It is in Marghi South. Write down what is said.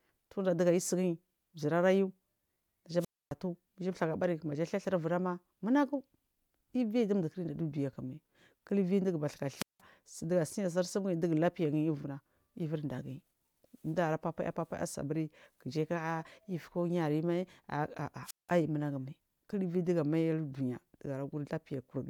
tunda diga isu giyi zirarayu jiba karatu ijudha gu abaiyi maja dha dhir uvunam munagu ivi i du dum kiradaa udun yak mai kii ellin digu basuka thur sudiya siya dumagu dugu labfegi yi lukina ivir dagiyi dara fafaya fafaya sa buri kijak a lukul yayi mai aaa ayimunagumai kil ivinduga mailu duniya garagur labfeyar kurgi